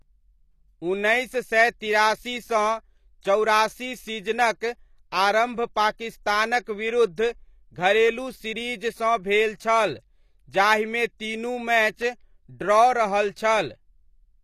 उन्नैस सय तिरासी सँ चौरासी सीजनक आरम्भ पाकिस्तानक विरूद्ध घरेलू सीरीजसँ भेल छल जाहिमे तीनू मैच ड्रॉ रहल छल।